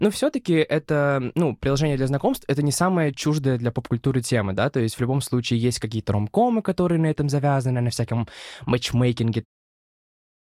ну, все-таки это, ну, приложение для знакомств — это не самая чуждая для попкультуры тема, да, то есть в любом случае есть какие-то ромкомы, которые на этом завязаны, на всяком матчмейкинге так или иначе,